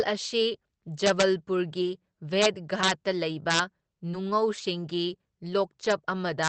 ꯑꯁꯤ ꯖꯕꯜꯄꯨꯔꯒꯤ ꯚꯦꯗꯘꯥꯠꯇ ꯂꯩꯕ ꯅꯨꯡꯉꯧꯁꯤꯡꯒꯤ ꯂꯣꯛꯆꯞ ꯑꯃꯗ